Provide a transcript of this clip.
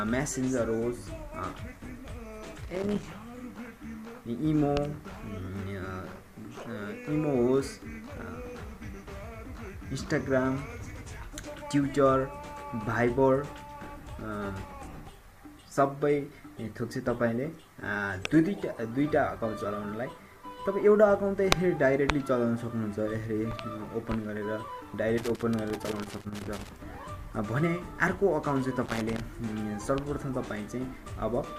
Messenger होस् एनी imo imo होस् इन्स्टाग्राम ट्युटर भाइबर सबै थोक चाहिँ तपाईँले दुई दुईवटा दुईवटा अकाउन्ट चलाउनलाई तपाईँ एउटा अकाउन्ट त यसरी डाइरेक्टली चलाउन सक्नुहुन्छ यसरी ओपन गरेर डाइरेक्ट ओपन गरेर चलाउन सक्नुहुन्छ भने अर्को अकाउन्ट चाहिँ तपाईँले सर्वप्रथम तपाईँ चाहिँ अब